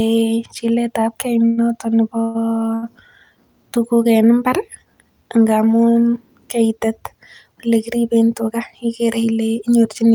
chiletabgee noton nebo tuguk en mbar amun keitet elekiriben tuga ikere ile inyorchigee